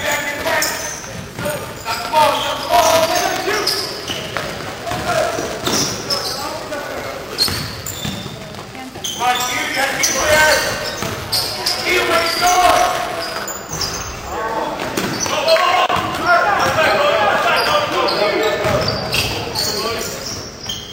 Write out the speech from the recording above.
Yeah.